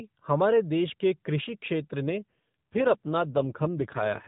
हमारे देश के कृषि क्षेत्र ने फिर अपना दमख़म दिखाया